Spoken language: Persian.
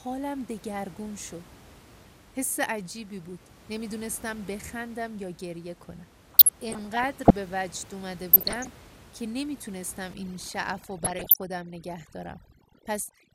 حالم دگرگون شد. حس عجیبی بود. نمیدونستم بخندم یا گریه کنم. انقدر به وجد اومده بودم که نمیتونستم این شعف و برای خودم نگه دارم. پس